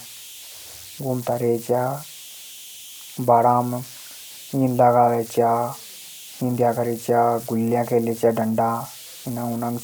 बाड़ा में हिन्दला घालेचा, गुल्लियां खेले चा।